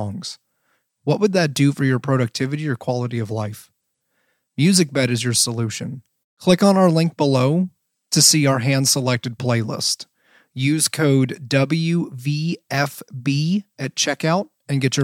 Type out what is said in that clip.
songs. What would that do for your productivity or quality of life? MusicBed is your solution. Click on our link below to see our hand selected playlist. Use code WVFB at checkout and get your